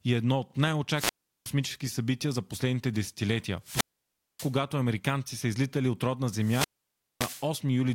и едно от най-очакваните космически събития за последните десетилетия. когато американци са излитали от родна 8 юли